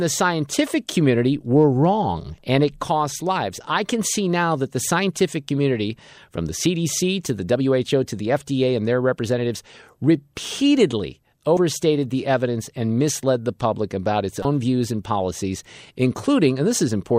the scientific community were wrong and it cost lives. I can see now that the scientific community, from the CDC to the WHO to the FDA and their representatives, repeatedly overstated the evidence and misled the public about its own views and policies, including, and this is important